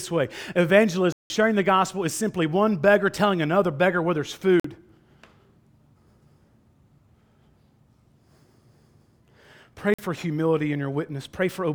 way Evangelism, sharing the gospel, is simply one beggar telling another beggar where there's food. Pray for humility in your witness. Pray for